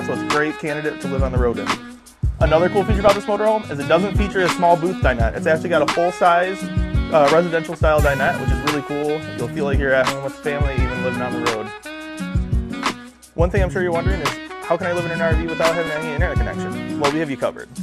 so it's a great candidate to live on the road in. Another cool feature about this motorhome is it doesn't feature a small booth dinette. It's actually got a full-size uh, residential-style dinette, which is really cool. You'll feel like you're at home with the family, even living on the road. One thing I'm sure you're wondering is, how can I live in an RV without having any internet connection? Well, we have you covered.